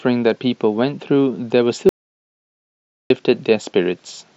the people went through there were still lifted their spirits